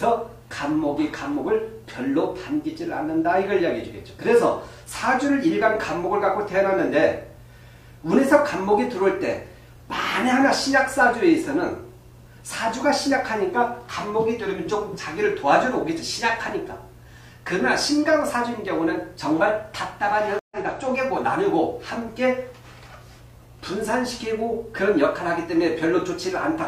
그래서 간목이 간목을 별로 반기질 않는다 이걸 이야기해 주겠죠. 그래서 사주를 일간 간목을 갖고 태어났는데 운에서 간목이 들어올 때 만에 하나 신약 사주에 있어서는 사주가 신약하니까 간목이 들어오면 조금 자기를 도와주러 오겠죠. 신약하니까. 그러나 신강 사주인 경우는 정말 답답한 현상이다. 쪼개고 나누고 함께 분산시키고 그런 역할을 하기 때문에 별로 좋지를 않다.